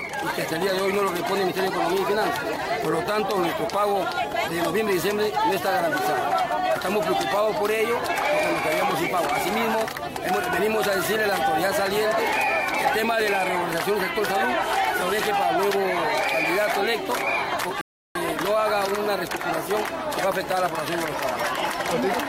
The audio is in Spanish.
y que hasta el día de hoy no lo responde el Ministerio de Economía y Finanzas. Por lo tanto, nuestro pago de noviembre y diciembre no está garantizado. Estamos preocupados por ello porque nos quedamos sin pago. Asimismo, venimos a decirle a la autoridad saliente que el tema de la reorganización del sector salud lo deje para el nuevo candidato electo que no haga una reestructuración que va a afectar a la población de los